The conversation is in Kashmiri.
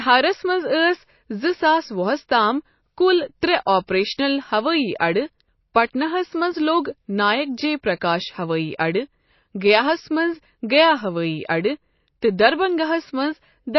بہارس منٛز ٲسۍ زٕ ساس وُہس تام کُل ترٛےٛ آپریشنل ہوٲئی اَڈٕ پٹنہ ہَس منٛز لوک نائک جے پرکاش ہوٲئی اَڈٕ، گیا ہَس منٛز گیا ہوٲئی اَڈٕ، تہٕ دربھنگہ ہَس منٛز